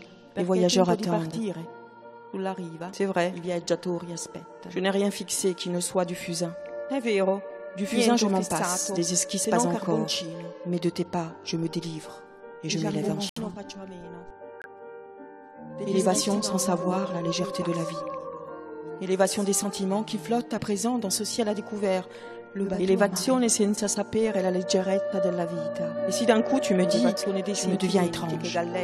les voyageurs attendent. C'est vrai. Je n'ai rien fixé qui ne soit du fusain. Du fusain, je m'en passe, des esquisses pas encore, mais de tes pas, je me délivre et je me en Élévation sans savoir la légèreté de la vie. Élévation des sentiments qui flottent à présent dans ce ciel à découvert. élévation sans sapere la de la vie. Et si d'un coup tu me dis, je me devient étrange.